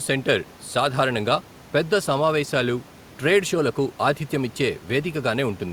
Centre సాధారణంగా పెద్ద సమావేశాలు, ట్రేడ్ షోలకు ఆతిథ్యమిచ్చే వేదికగానే ఉంటుంది.